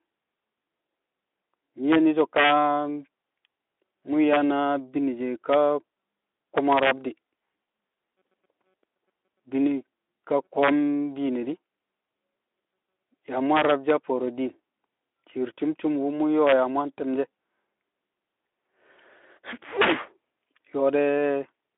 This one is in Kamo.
nyi̱ ye̱ nyi̱ so̱ kaa mu̱ nyẹ bini shẹ ka ko̱mo̱ rab di̱. Bini ka ko̱o̱m biine di̱, yaa mu̱ yang rẹbshi̱ a fo̱o̱rẹ diin. Shi̱i̱r cum cum wu̱ mu̱ nyo̱o̱ mu̱ yang tẹmshi̱ e̱. yo̱o̱ de̱